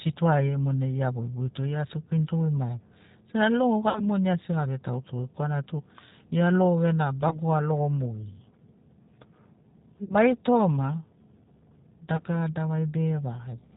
sitoari ai monai evoivoito ea shopinto ma egenogoito sena logo gai moni asi gavetauto korana tu gia logo gena bagoa logo mogeri mai toma dagara davari bege varage